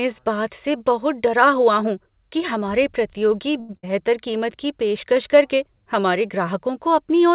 इस बात से बहुत डरा हुआ हूँ कि हमारे प्रतियोगी बेहतर कीमत की पेशकश करके हमारे ग्राहकों को अपनी ओर